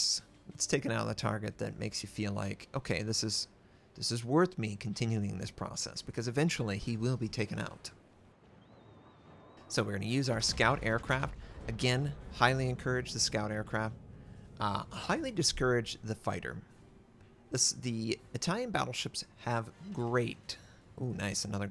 that's taken out of the target that makes you feel like, okay, this is this is worth me continuing this process because eventually he will be taken out. So we're going to use our scout aircraft Again, highly encourage the scout aircraft. Uh, highly discourage the fighter. This, the Italian battleships have great... Ooh, nice, another